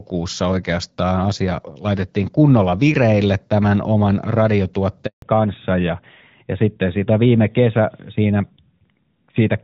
toukokuussa oikeastaan asia laitettiin kunnolla vireille tämän oman radiotuotteen kanssa ja, ja sitten sitä viime kesä siinä siitä